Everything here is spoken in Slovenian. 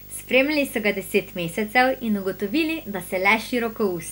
Spremljali so ga deset mesecev in ugotovili, da se le širokousti.